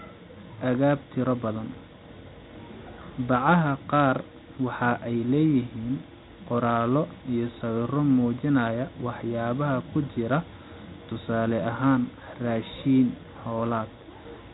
agab tiro badan. Bacaha qaar waxa ay leeyihiin qoraallo iyo sawirro muujinaya waxyaabaha ku jira, tusaale ahaan: raashin xoolaad,